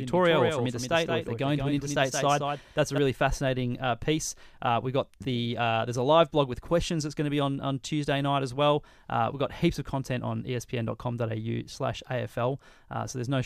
Victoria or from interstate, or if they're going to an interstate side. That's a really fascinating uh, piece. Uh, we got the uh, there's a live blog with questions that's going to be on on Tuesday night as well. we've got heaps of content on ESPN.com.au/slash AFL, so there's no